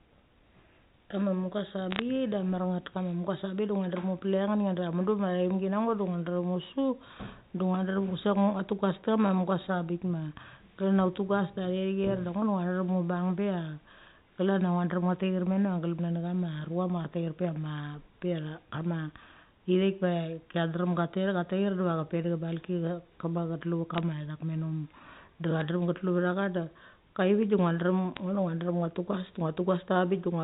Kama mugas abik da mar nget kam a mugas abik de ngua drem ngu plek cha nget ngi dra mudu chaimgi ngo de ngu drem ngusu, de nguadrem chusek ngo ngua drem ngua tugas ta chama abik ma klan ia tugas de athe thier de ngo ngua drem ngu bang bek klan ia klan ngua drem ngua thair me no glamna ne chama rua ma cha thair pe a mak pe kama, ithaik pe kia drem katet thair diva peide cha baiki chetlu va kama ithak memo. Da cha drem ketlu vecha da ka vik da ugua drem, ngo da ngua drem tugas de tugas da vabik de